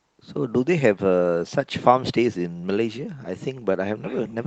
so do they have uh such farm stays in Malaysia I think but I have not never